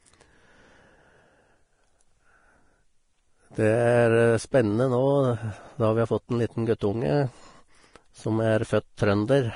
Det er spennende nå når vi har fått en liten guttunge som er født trønder,